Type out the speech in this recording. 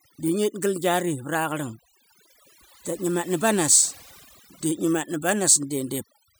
gal lar kurla qurlingi ngimgim i lep quasik laqrang. Dlep nget gal giari pra qrlang datmatna banas di dip